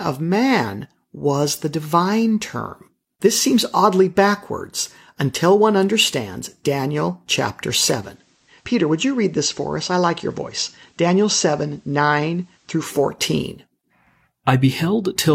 of Man was the divine term. This seems oddly backwards until one understands Daniel chapter 7. Peter, would you read this for us? I like your voice. Daniel 7 9 through 14. I beheld till